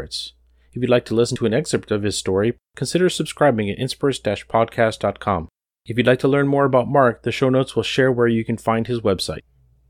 Pirates. If you'd like to listen to an excerpt of his story, consider subscribing at inspirus-podcast.com. If you'd like to learn more about Mark, the show notes will share where you can find his website.